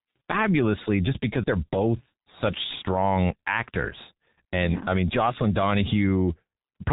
fabulously just because they're both such strong actors. And yeah. I mean, Jocelin Donahue